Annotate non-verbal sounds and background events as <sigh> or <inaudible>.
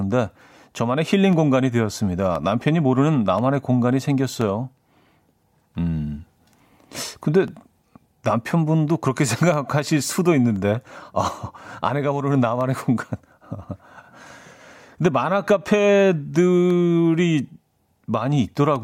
보는데 저만의 힐링 공간이 되었습니다. 남편이 모르는 나만의 공간이 생겼어요. 음. 근데 남편분도 그렇게 <laughs> 생각하실 수도 있는데 아, 아내가 모르는 나만의 공간. <laughs> 근데 만화 카페들이 많이 있더라고요.